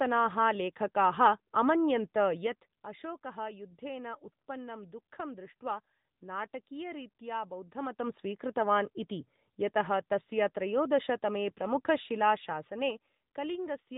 लेखकाः अमन्यन्त यत्, अशोकः युद्धेन उत्पन्नं दुःखं दृष्ट्वा नाटकीयरीत्या बौद्धमतं स्वीकृतवान् इति, यतः तस्य त्रयोदश तमे प्रमुख शिला शासने कलिङ्गस्य